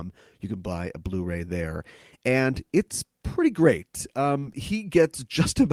You can buy a Blu ray there. And it's pretty great. Um, he gets just